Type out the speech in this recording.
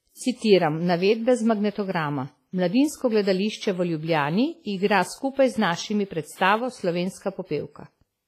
Citiram navedbe z magnetograma: "Mladinsko gledališče v Ljubljani igra skupaj z našimi predstavo Slovenska popevka.